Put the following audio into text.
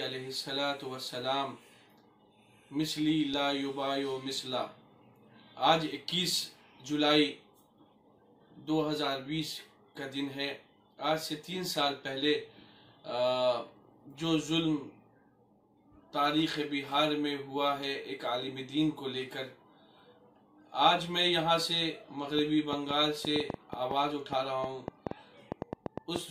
अलीसलात वसलाम मिसली ला मिसला आज 21 जुलाई 2020 का दिन है आज से तीन साल पहले uh, जो जुल्म तारीख़ बिहार में हुआ है एक आलिम दीन को लेकर आज मैं यहाँ से मगरबी बंगाल से आवाज़ उठा रहा हूँ उस